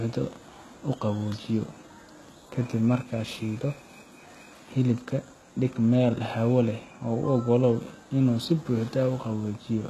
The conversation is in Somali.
buuxda u qaboojiyo Ka dib markaad shiilto hilibka, dhig meel hawo leh oo u oggolow inuu si buuxda u qaboojiyo.